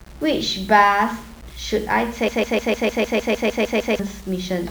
which bus should I take Seamen's Mission